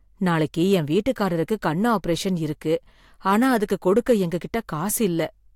நாளைக்கு என் வீட்டுக்காரருக்கு கண் ஆபரேஷன் இருக்கு, ஆனா அதுக்கு கொடுக்க எங்ககிட்ட காசு இல்ல